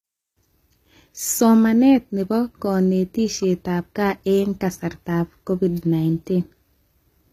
Somanet nebo konetishetab gaa eng kasartaab Covid-19